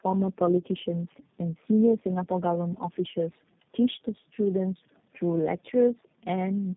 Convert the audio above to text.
former politicians and senior Singapore Government officials teach the students through lectures and